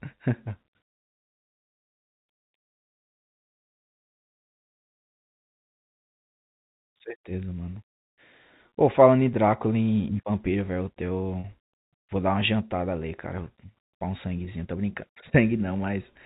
certeza, mano. Ou falando em Drácula e em vampiro, velho, eu teu vou dar uma jantada ali, cara. Pra um sanguezinho, tô brincando. Sangue não, mas